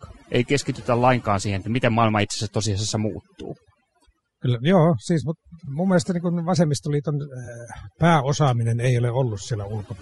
Ei keskitytä lainkaan siihen, että miten maailma itse asiassa tosiasiassa muuttuu. Kyllä, joo, siis mutta mun mielestä niin vasemmistoliiton äh, pääosaaminen ei ole ollut siellä